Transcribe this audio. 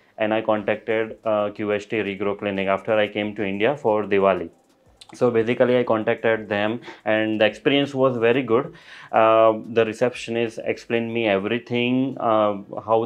and I contacted uh, QHT Regrow Clinic after I came to India for Diwali so basically i contacted them and the experience was very good uh, the receptionist explained me everything uh, how